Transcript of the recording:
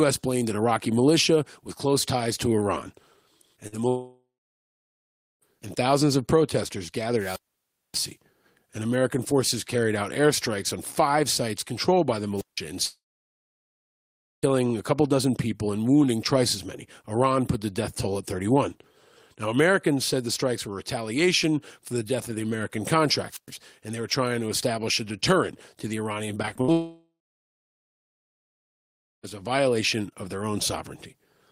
U.S. blamed an Iraqi militia with close ties to Iran, and the And thousands of protesters gathered and American forces carried out airstrikes on five sites controlled by the militia in killing a couple dozen people and wounding twice as many. Iran put the death toll at 31. Now, Americans said the strikes were retaliation for the death of the American contractors, and they were trying to establish a deterrent to the Iranian backed militias. as a violation of their own sovereignty.